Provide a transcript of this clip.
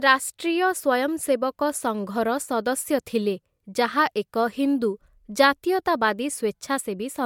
ରାଷ୍ଟ୍ରୀୟ ସ୍ୱୟଂସେବକ ସଙ୍ଘର ସଦସ୍ୟ ଥିଲେ, ଯାହା ଏକ ହିନ୍ଦୁ ଜାତୀୟତାବାଦୀ ସ୍ୱେଚ୍ଛାସେବୀ